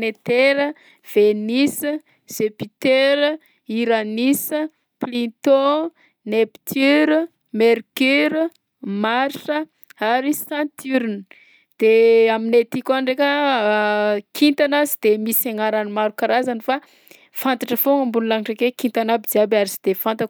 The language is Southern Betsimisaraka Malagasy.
Tera, Venus, Jupiter, Uranus, Pluton, Nepture, Mercure, Marsa ary Saturne. De aminay aty koa ndraika kintana sy de misy agnarany maro karazany fa fantatra foagna ambony lanitra akeo kintana amby jiaby ary sy de fantatro